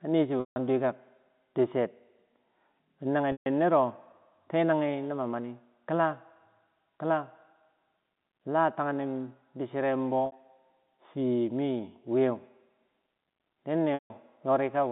dowekak desakti, nenyen, nen- nero, kila luma mani, la, tani bichirembi fo fiye miwiyeu, nen- neu yori kabau,